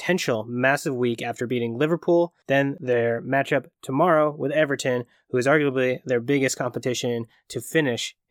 potential massive week after beating Liverpool, then their matchup tomorrow with Everton, who is arguably their biggest competition to finish